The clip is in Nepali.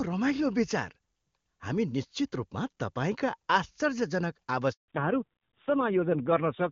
रमाइलो विचार! हामी निश्चित रूपमा तपाईँका आश्चर्यजनक आवश्यकताहरू समायोजन गर्न